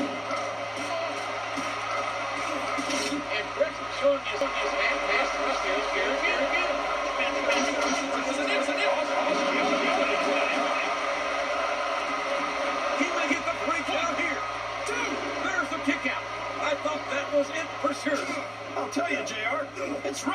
And Bret's showing his mat wrestling skills here again. The that wrestler since it was an it. Awesome. He ought to be good at it by now. He may get the break down here. Two! There's the kick out. I thought that was it. It's